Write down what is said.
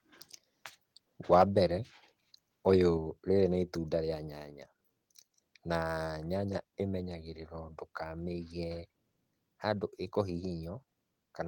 Wa mbere ũyũ, rĩrĩ nĩ itunda rĩa nyanya na nyanya imenyagĩrĩrwo ndũka mĩige handũ ĩkuhihinywo, kana